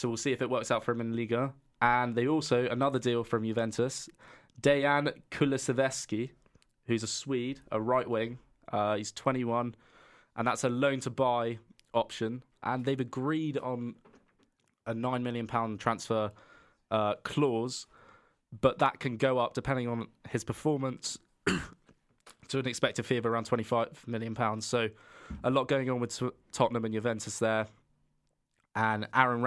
we'll see if it works out for him in Liga. And they also another deal from Juventus, Dejan Kulusevski, who's a Swede, a right wing. Uh, he's 21, and that's a loan to buy option. And they've agreed on a nine million pound transfer uh, clause, but that can go up depending on his performance to an expected fee of around £25 million. So a lot going on with Tottenham and Juventus there. And Aaron